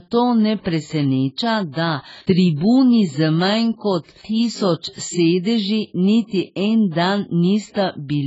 Zato ne preseneča, da tribuni z manj kot tisoč sedeži niti en dan nista